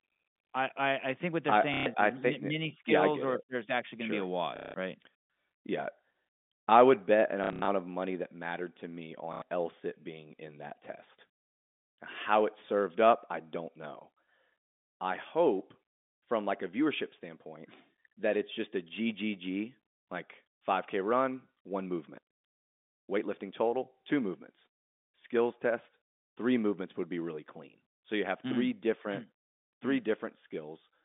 I I, I think what they're saying is I, think, mini skills, yeah, or if there's actually going to sure. be a WOD, right? Yeah, I would bet an amount of money that mattered to me on L sit being in that test. How it's served up, I don't know. I hope from like a viewership standpoint that it's just a GGG, like 5K run, one movement. Weightlifting total, two movements. Skills test, three movements would be really clean. So you have hmm. three mm. different, mm. three hmm. different skills,